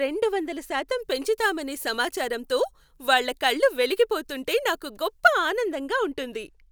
రెండు వందల శాతం పెంచుతామనే సమాచారంతో వాళ్ళ కళ్ళు వెలిగిపోతుంటే నాకు గొప్ప ఆనందంగా ఉంటుంది.